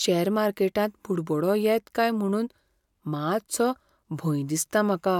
Share मार्केटांत बुडबुडो येत काय म्हुणून मातसो भंय दिसता म्हाका.